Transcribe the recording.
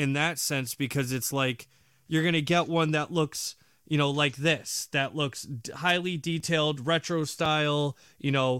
in that sense because it's like you're going to get one that looks you know, like this that looks highly detailed, retro style, you know,